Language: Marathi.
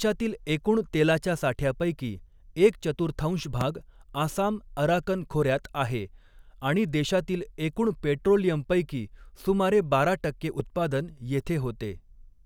देशातील एकूण तेलाच्या साठ्यापैकी एक चतुर्थांश भाग आसाम अराकन खोऱ्यात आहे आणि देशातील एकूण पेट्रोलियमपैकी सुमारे बारा टक्के उत्पादन येथे होते.